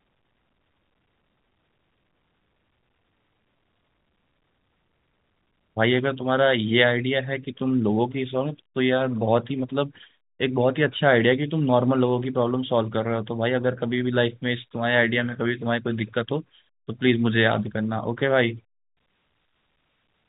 भाई अगर तुम्हारा ये आइडिया है कि तुम लोगों की सॉल्व तो यार बहुत ही मतलब एक बहुत ही अच्छा आइडिया कि तुम नॉर्मल लोगों की प्रॉब्लम सॉल्व कर रहे हो तो भाई अगर कभी भी लाइफ में इस तुम्हारे आइडिया में कभी तुम्हारी कोई दिक्कत हो तो प्लीज मुझे याद करना ओके भाई